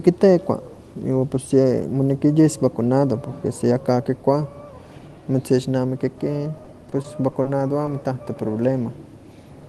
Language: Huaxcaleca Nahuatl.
tekua, iwa pues ye noneki yis vacunado porque si aka kikuah, mitzixnamikiki, pus vacuado amo tanto problema,